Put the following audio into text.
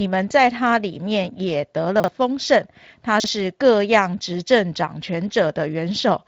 你们在他里面也得了丰盛。他是各样执政掌权者的元首。